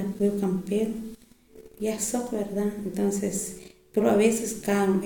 pollo campero yah suq verda entonce pero aveces caro